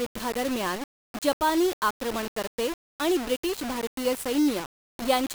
महायुद्धादरम्यान, जपानी आक्रमणकर्ते आणि ब्रिटीश भारतीय सैन्य यांच्यातील